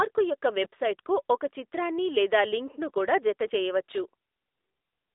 Park యొక్క వెబ్సైట్కు ఒక చిత్రాన్ని లేదా లింక్ను కూడా జతచేయవచ్చు.